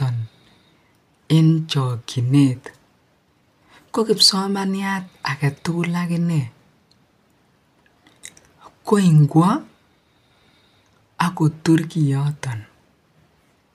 en chokyinet, ko kipsomaniat aketukul ak inee ko ingwo akotur kioton